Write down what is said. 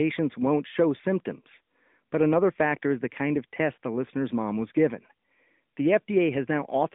patients won't show symptoms. But another factor is the kind of test the listener's mom was given. The FDA has now